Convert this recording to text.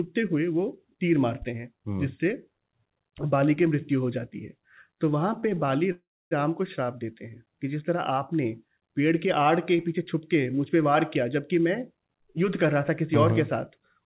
छुपते हुए वो तीर मारते हैं हम्म। जिससे बाली की मृत्यु हो जाती है तो वहां पे बाली राम को श्राप देते हैं कि जिस तरह आपने पेड़ के आड़ के पीछे छुप के मुझ पर वार किया जबकि मैं युद्ध कर रहा था किसी और के हाँ। साथ